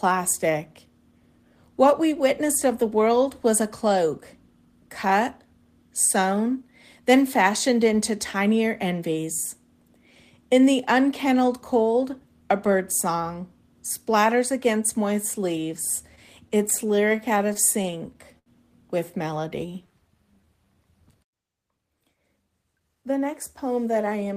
plastic. What we witnessed of the world was a cloak, cut, sewn, then fashioned into tinier envies. In the unkennelled cold, a bird song splatters against moist leaves, its lyric out of sync with melody. The next poem that I am